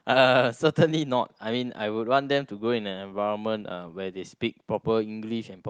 uh certainly not I mean I would want them to grow in an environment uh where they speak proper English and